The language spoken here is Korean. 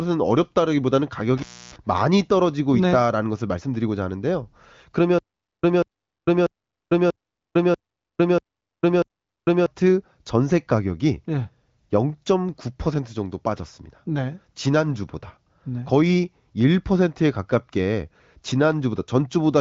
이것은 어렵다라기보다는 가격이 많이 떨어지고 네. 있다라는 네. 것을 말씀드리고자 하는데요. 그러면 아파트 전세 가격이 네. 예. 0.9% 정도 빠졌습니다. 네. 지난주보다 네. 거의 1%에 가깝게 지난주보다 전주보다